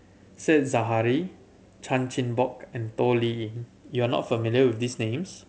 Said Zahari Chan Chin Bock and Toh Liying you are not familiar with these names